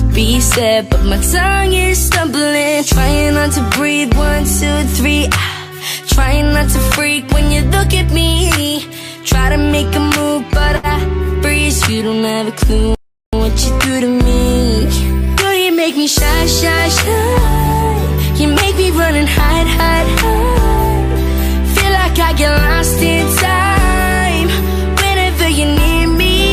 be said, but my tongue is stumbling, trying not to breathe. One, two, three. Trying not to freak when you look at me. Try to make a move, but I you don't have a clue what you do to me. girl. You make me shy, shy.